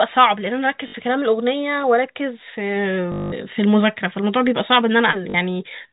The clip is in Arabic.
صعب لان انا اركز في كلام الاغنيه واركز في في, في المذاكره فالموضوع بيبقى صعب ان انا يعني